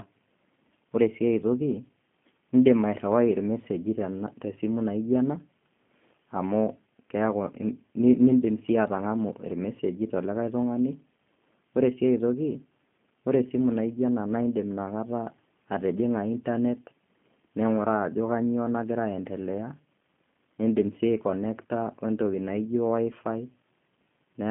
Wore sii aitoki, iindim airriwai irmesegi tesimu naaijo ena, amu keeku, niidim sii atangamu irmesegi telikae tungani, wore sii ae toki, wore esimu naaijo ena naa indim inakata atijinga internet ninguraa ajo kainyoo nakira aendelea, niindim sii aikonekta entoki naaijo wifi